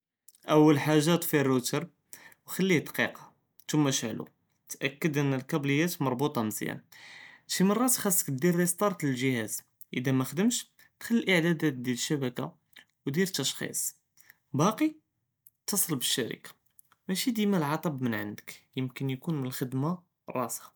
אוּל חאגָה טְפִי רוּטר וְכליה דקִיקָה תם שְעלּו, תאַכֵּד אֲן כַּבְּלִיַאת מְרְבּוּטָה מזְיַאן, שִי מֻרַאת חַסְכּ דיר ריסְטַאר לַג׳הָאז אִדָא מְחַדֶםש, דַכַּל לאִעְדַאדַאת דִיַאל אֶשְבַּקָּה ודיר תַשְחִيص, בַּאקִי תַצְל בְּשִרְכָּה מְשִי דִימָא אלעַטְבּ מִן עַנְדֶכּ, יֻמְכֶּן יְכּוֹן מִן אלחֻדְמָה בְּרַאסְהָ.